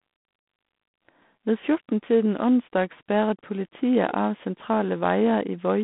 Ved 14 tiden onsdag sperret politiet av sentrale veier i